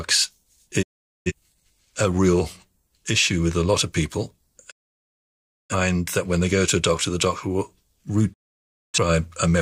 a real issue with a lot of people. find that when they go to a doctor, the doctor will routinely prescribe